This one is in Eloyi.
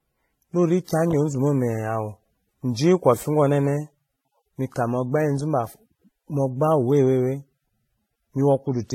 onkiya ayi ozumome awu ji kɔfigu ɔnene mika migbe nwewe miwo kudute